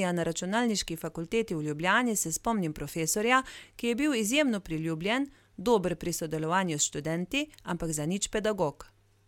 na računalniški fakulteti v Ljubljani se spomnim profesorja, ki je bil izjemno priljubljen, dober pri sodelovanju s študenti, ampak zanič pedagog.